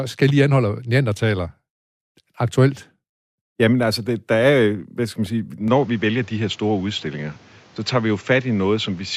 skal lige anholde neandertaler aktuelt. Jamen altså, det, der er, hvad skal man sige, når vi vælger de her store udstillinger, så tager vi jo fat i noget, som vi siger